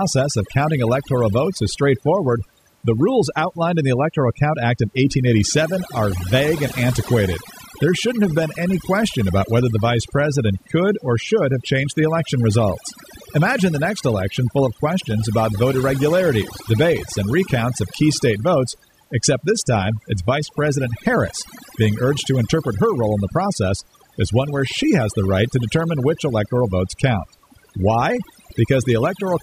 process of counting electoral votes is straightforward, the rules outlined in the Electoral Count Act of 1887 are vague and antiquated. There shouldn't have been any question about whether the vice president could or should have changed the election results. Imagine the next election full of questions about vote irregularities, debates, and recounts of key state votes, except this time it's Vice President Harris being urged to interpret her role in the process is one where she has the right to determine which electoral votes count. Why? Because the Electoral